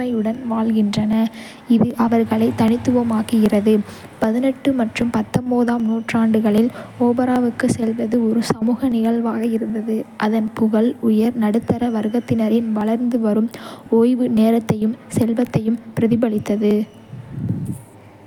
ஒற்றுமையுடன் வாழ்கின்றன, இது அவர்களை தனித்துவமாக்குகிறது. மற்றும் ஆம் நூற்றாண்டுகளில் ஓபராவுக்குச் செல்வது ஒரு சமூக நிகழ்வாக இருந்தது. அதன் புகழ் உயர் நடுத்தர வர்க்கத்தினரின் வளர்ந்து வரும் ஓய்வு நேரத்தையும் செல்வத்தையும் பிரதிபலித்தது.